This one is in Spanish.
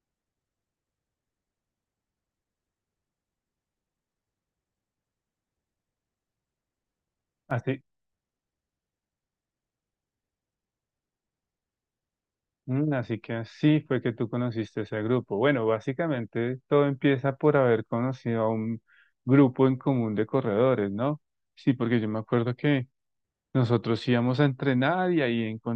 Mm, así que así fue que tú conociste ese grupo. Bueno, básicamente todo empieza por haber conocido a un grupo en común de corredores, ¿no? Sí, porque yo me acuerdo que nosotros íbamos a entrenar y ahí